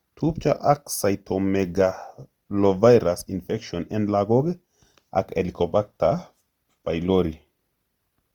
Tupcho ak cytomegalovirus infection en lagok ak heliobacter pylori